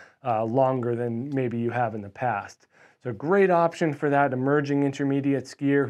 uh, longer than maybe you have in the past. So great option for that emerging intermediate skier